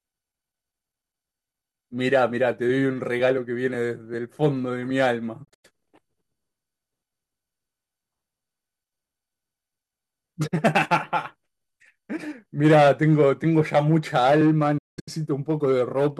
Mirá, mirá, te doy un regalo que viene desde el fondo de mi alma. Mirá, tengo, tengo ya mucha alma, necesito un poco de ropa,